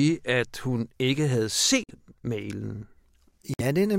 at hun ikke havde set mailen. Ja, det er nemlig